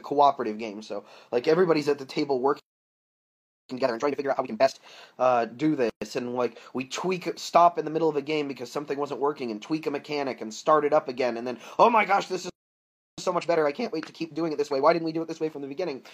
cooperative game, so like everybody's at the table working together and trying to figure out how we can best uh, do this. And like we tweak, stop in the middle of a game because something wasn't working, and tweak a mechanic and start it up again. And then, oh my gosh, this is so much better! I can't wait to keep doing it this way. Why didn't we do it this way from the beginning?